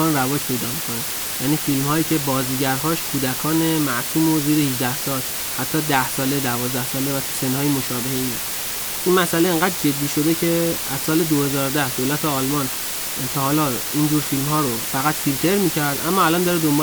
رواج پیدا میکنه یعنی فیلم هایی که بازیگرهاش کودکان معصوم و زیر 18 سال حتی 10 ساله 12 ساله و تو سنهای مشابه اینن این مسئله انقدر جدی شده که از سال 2010 دولت آلمان تا حالا اینجور فیلم ها رو فقط فیلتر میکرد اما الان داره دنبال